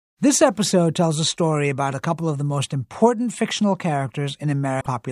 This episode tells a story about a couple of the most important fictional characters in American popular